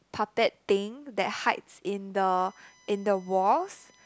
puppet thing that hides in the in the walls